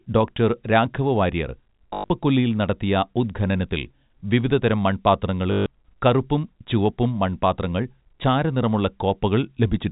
doctor Raghava Warrier കുപ്പക്കൊല്ലിയിൽ നടത്തിയ ഉദ്ഖനനത്തിൽ വിവിധതരം മൺപാത്രങ്ങളും കറുപ്പും ചുവപ്പും മൺ പാത്രങ്ങൾ ചാരനിറമുള്ള കോപ്പകൾ ലഭിച്ചിട്ടുണ്ട്